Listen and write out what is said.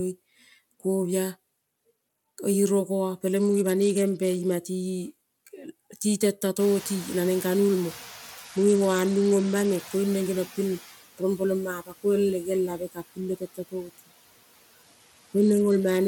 kobia kolrogoa pelen mune banoi gembe ti tento toti. Pin ganuol mo noanun omol men ruombolo ma poku ka pulo tento to ti koun nen nolma